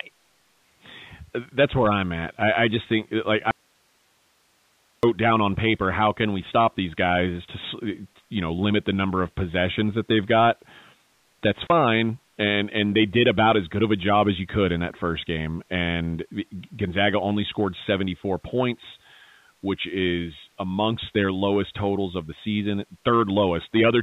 that's where I'm at. I, I, just think, like, I wrote down on paper, how can we stop these guys is to you know limit the number of possessions that they've got. That's fine, and and they did about as good of a job as you could in that first game. And Gonzaga only scored 74 points, which is amongst their lowest totals of the season, third lowest. The other